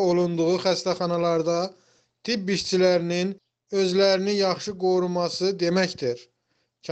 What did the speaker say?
olunduğu xəstəxanalarda tibb işçilərinin özlərini yaxşı qoruması deməkdir.